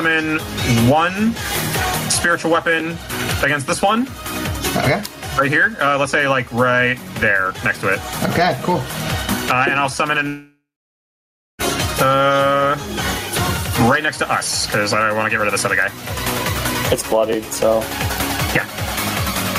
summon one spiritual weapon against this one. Okay. Right here? Uh, let's say like right there next to it. Okay, cool. Uh, and I'll summon another uh, right next to us because I want to get rid of this other guy. It's bloodied, so. Yeah.